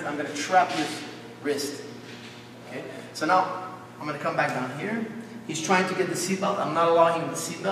I'm gonna trap his wrist. Okay? So now I'm gonna come back down here. He's trying to get the seatbelt. I'm not allowing him the seatbelt.